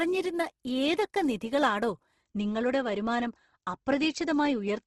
മറഞ്ഞിരുന്ന ഏതൊക്കെ നിധികളാടോ നിങ്ങളുടെ വരുമാനം അപ്രതീക്ഷിതമായി